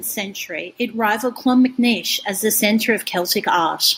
century, it rivaled Clonmacnoise as the centre of Celtic art.